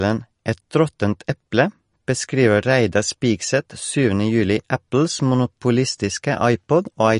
«Et råttent eple» beskriver Reidar Spigseth 7. juli Apples monopolistiske iPod- og